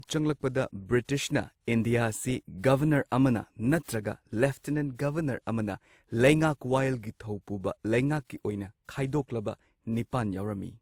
ꯆꯪꯂꯛꯄꯗ ꯕ꯭ꯔꯤꯇꯤꯁꯅ ꯏꯟꯗꯤꯌꯥ ꯑꯁꯤ ꯒꯚꯔꯅꯔ ꯑꯃꯅ ꯅꯠꯇ꯭ꯔꯒ ꯂꯦꯐꯇꯦꯅꯦꯟꯠ ꯒꯚꯔꯅꯔ ꯑꯃꯅ ꯂꯩꯉꯥꯛ ꯋꯥꯌꯦꯜꯒꯤ ꯊꯧ ꯄꯨꯕ ꯂꯩꯉꯥꯛꯀꯤ ꯑꯣꯏꯅ ꯈꯥꯏꯗꯣꯛꯂꯕ ꯅꯤꯄꯥꯟ ꯌꯥꯎꯔꯝꯏ꯫